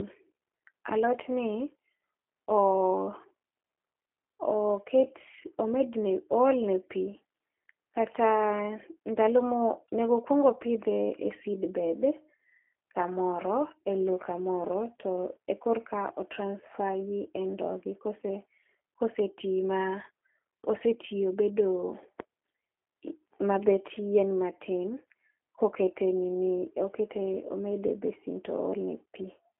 alot ni, oket omed ne ool ne pi kata ndalo mo onego okuong opidhe e seedbed ka moro e loo ka moro to e kor ka otransfer gi e ndoo gi ka osetii ma osetii obedo ma bet yien matin ,ka oket okete omede besen to ool ne pi.